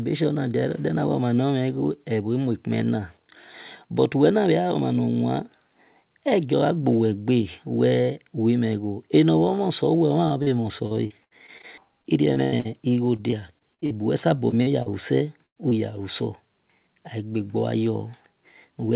gho ona dia wel omhan nel mhel na bhe gha omhan nor wan wil gha bhe gio gha gbu wel gbe omhan no mhen gho sor wel omhan bhe mhon sole irio emhen gho dia eguiu wel sabo yalu wel u-ya-lu so agbegbua yor uwwl